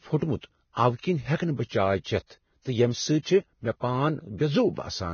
پھوٚٹمت اوٕ کِنۍ ہیٚکہٕ نہٕ بہٕ چاے چیتھ تہٕ ییٚمہ سۭتۍ چھ مےٚ پان بےٚ زُو باسان۔